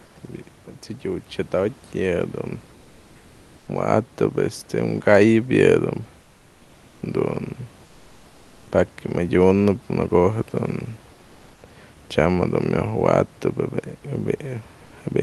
bi'i tsëdiuty xëdotyë yë dun wa'atap este mkayëp yë dun dun pakia madyunëp në ko'o jedun tyam jedun myoj wa'atëp jë bi'i jë